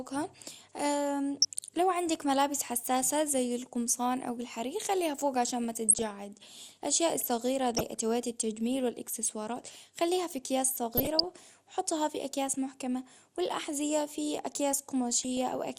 فوقها، لو عندك ملابس حساسة زي القمصان أو الحرير خليها فوق عشان ما تتجاعد، أشياء صغيرة زي أدوات التجميل والإكسسوارات خليها في أكياس صغيرة، وحطها في أكياس محكمة والأحذية في أكياس قماشية أو